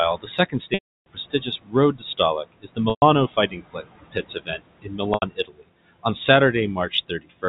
the second stage prestigious Road to Stalag is the Milano Fighting Pits event in Milan, Italy, on Saturday, March 31st